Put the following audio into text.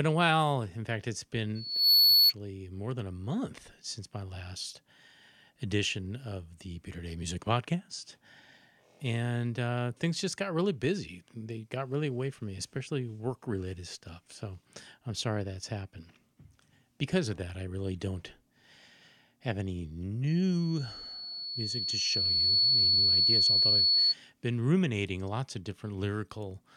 a while. In fact, it's been actually more than a month since my last edition of the Peter Day Music Podcast. And uh, things just got really busy. They got really away from me, especially work related stuff. So I'm sorry that's happened. Because of that, I really don't have any new music to show you, any new ideas. Although I've been ruminating lots of different lyrical